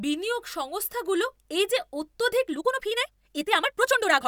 বিনিয়োগ সংস্থাগুলো এই যে অত্যধিক লুকানো ফি নেয়, এতে আমার প্রচণ্ড রাগ